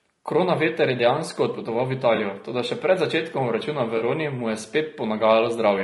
Kronaveter je dejansko odpotoval v Italijo, toda še pred začetkom obračuna v Veroni mu je spet ponagajalo zdravje.